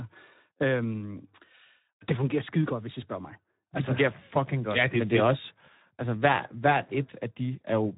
Øhm, det fungerer skide godt, hvis I spørger mig. Altså, det fungerer fucking godt, ja, det er men fedt. det er også... Altså, hver, hvert et af de er jo...